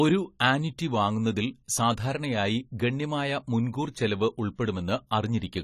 ഒരു ആന്വിറ്റി വാങ്ങുന്നതിൽ സാധാരണയായി ഗണ്യമായ മുൻകൂർ ചെലവ് ഉൾപ്പെടുമെന്ന് അറിഞ്ഞിരിക്കുക.